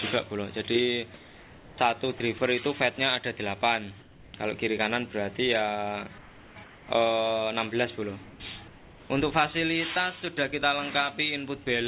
juga bolong jadi satu driver itu fatnya ada 8 kalau kiri kanan berarti ya 16 eh, bolong untuk fasilitas sudah kita lengkapi input